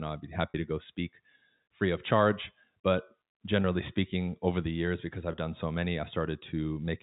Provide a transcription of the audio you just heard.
I'd be happy to go speak free of charge. But generally speaking, over the years, because I've done so many, I started to make